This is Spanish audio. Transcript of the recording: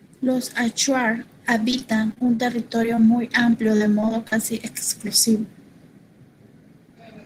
Los Achuar habitan un territorio muy amplio de modo casi exclusivo.